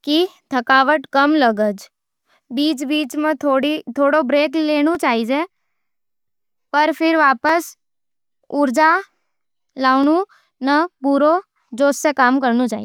रो थकावट कम लागे। बीच-बीच में थोड़ा ब्रेक लेके ऊर्जा वापस लावूं अने फिर पूरा जोश सै काम करूं।